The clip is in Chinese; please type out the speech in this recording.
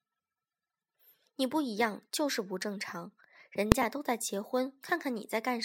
你不一样就是不正常，人家都在结婚，看看你在干